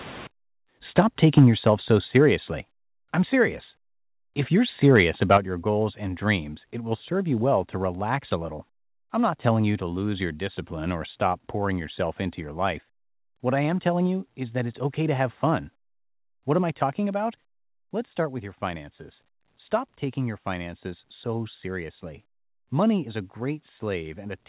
Stop taking yourself so seriously. I'm serious. If you're serious about your goals and dreams, it will serve you well to relax a little. I'm not telling you to lose your discipline or stop pouring yourself into your life. What I am telling you is that it's okay to have fun. What am I talking about? Let's start with your finances. Stop taking your finances so seriously. Money is a great slave and a